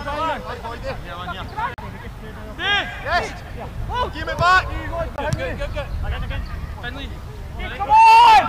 Oh! Give it back! Good, good, good. Finley. Come on!